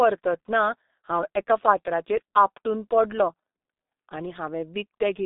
परततना हांव एका फातराचेर आपटून पडलों आनी हांवें विकतें